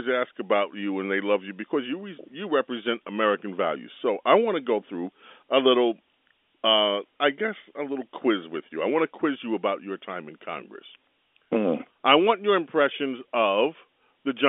ask about you and they love you because you re- you represent American values. So I want to go through a little, uh, I guess, a little quiz with you. I want to quiz you about your time in Congress. Mm. I want your impressions of the